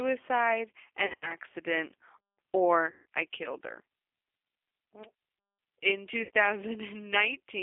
suicide, an accident, or I killed her. In 2019,